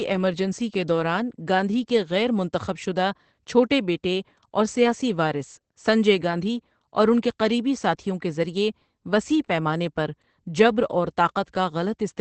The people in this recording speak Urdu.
ایمرجنسی کے دوران، گاندھی کے غیر منتخب شدہ چھوٹے بیٹے اور سیاسی وارث سنجے گاندھی اور ان کے قریبی ساتھیوں کے ذریعے وسیع پیمانے پر جبر اور طاقت کا غلط